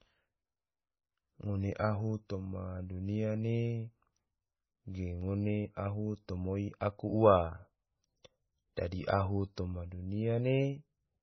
Ngone ahu toma dunia ne ge, ngone ahu tomoi aku ua, dadi ahu toma dunia ne,